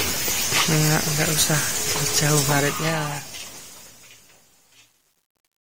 enggak enggak usah jauh baritnya